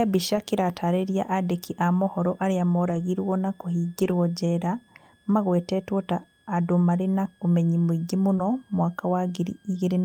mbica kĩratariria andĩki a mohoro arĩa moragirwo na kũhingĩrwo jera magwetetwo ta andũ marĩ na ũmenyi mũingĩ mũno mwaka wa ngiri igĩrĩ